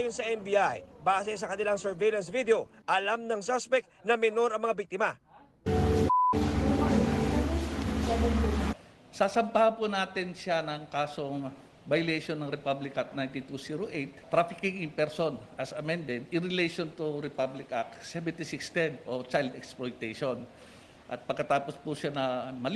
sa NBI, base sa kanilang surveillance video, alam ng suspect na minor ang mga biktima. Sasampahan po natin siya ng kasong violation ng Republic Act 9208, trafficking in person as amended in relation to Republic Act 7610 o child exploitation. At pagkatapos po siya na